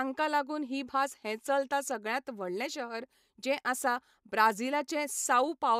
तांकां लागून ही भास हें चलता सगळ्यांत व्हडलें शहर जें आसा ब्राजीलाचें साउ